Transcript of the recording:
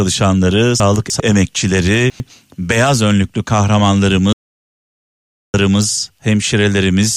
çalışanları, sağlık emekçileri, beyaz önlüklü kahramanlarımız, doktorlarımız, hemşirelerimiz,